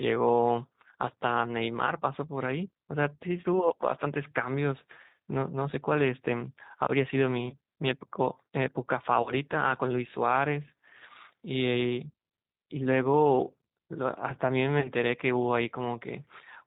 llegó hasta Neymar, pasó por ahí. O sea, sí tuvo bastantes cambios. No, no sé cuál este habría sido mi, mi época, época favorita. Ah, con Luis Suárez. y y luego lo- hasta también me enteré que hubo ahí como que